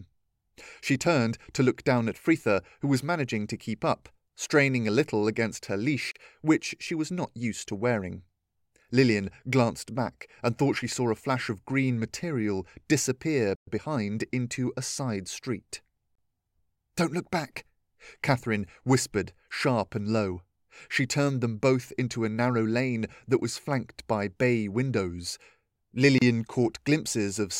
She turned to look down at Fritha, who was managing to keep up, straining a little against her leash, which she was not used to wearing. Lillian glanced back and thought she saw a flash of green material disappear behind into a side street. Don't look back, Catherine whispered, sharp and low. She turned them both into a narrow lane that was flanked by bay windows, Lillian caught glimpses of